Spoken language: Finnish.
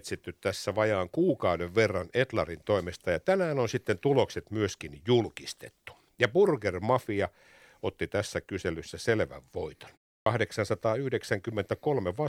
etsitty tässä vajaan kuukauden verran Etlarin toimesta ja tänään on sitten tulokset myöskin julkistettu. Ja Burger Mafia otti tässä kyselyssä selvän voiton. 893